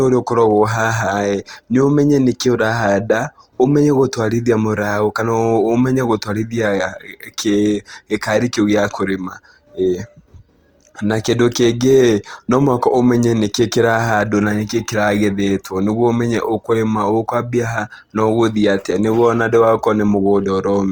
ũrĩa ũkoragwo haha-ĩ, nĩ ũmenye nĩkĩĩ ũrahanda, ũmenye gũtwarithia mũraũ kana ũmenye gũtwarithia gĩkari kĩu gĩa kũrĩma ĩĩ. Na kĩndũ kĩngĩ, no mũhaka ũmenye nĩkĩĩ kĩrahandwo na nĩkĩĩ kĩragethetwo nĩguo ũmenye ũkũrĩma, ũkwambia ha na ũgũthiĩ atĩa nĩguo ndũgakorwo o na nĩ mũgũnda ũromia.